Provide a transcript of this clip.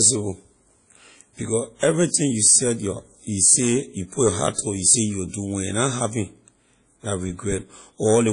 impossible because everything you set your you say you put your heart on you say you will do when a na happen la regret or ley